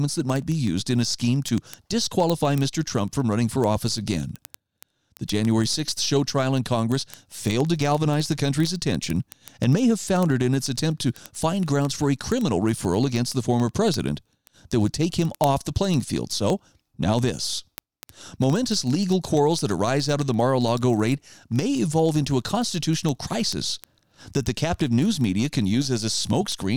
that might be used in a scheme to disqualify Mr. Trump from running for office again. The January 6th show trial in Congress failed to galvanize the country's attention and may have foundered in its attempt to find grounds for a criminal referral against the former president that would take him off the playing field. So, now this. Momentous legal quarrels that arise out of the Mar a Lago raid may evolve into a constitutional crisis that the captive news media can use as a smokescreen